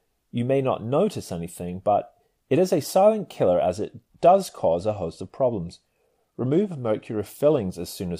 You may not notice anything, but it is a silent killer as it does cause a host of problems. Remove mercury fillings as soon as